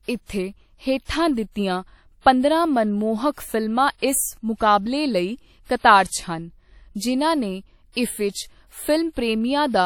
ਇੱਥੇ ਹੇਠਾਂ ਦਿੱਤੀਆਂ ਪੰਦਰਾਂ ਮਨਮੋਹਕ ਫ਼ਿਲਮਾਂ ਇਸ ਮੁਕਾਬਲੇ ਲਈ ਕਤਾਰ 'ਚ ਹਨ, ਜਿਨ੍ਹਾਂ ਨੇ ਇੱਫੀ 'ਚ ਫਿਲਮ ਪ੍ਰੇਮੀਆਂ ਦਾ